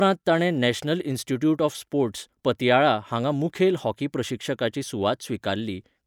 ताणें national institute of sports, Patiala हांगा मुखेल हॉकी प्रशिक्षकाची सुवात स्विकारली,